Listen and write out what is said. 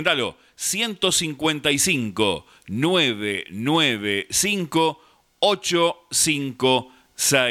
Agéndalo, 155 995 8562.